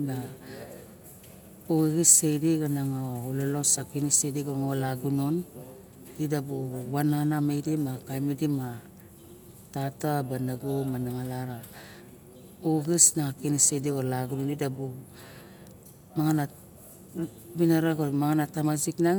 a uxis eidi nganaga ololos moxo mo lagunon ida bu nana idi ma kaim idi ma tata ba nago mananga la ra uxis na kinis sidi xa lagunon di da bu mangana vinira kabu tamasik mi